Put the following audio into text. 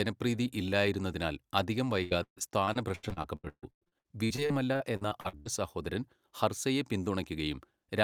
ജനപ്രീതി ഇല്ലായിരുന്നതിനാൽ അധികം വൈകാതെ സ്ഥാനഭ്രഷ്ടനാക്കപ്പെട്ടു, വിജയമല്ല എന്ന അർദ്ധസഹോദരൻ ഹർസയെ പിന്തുണയ്ക്കുകയും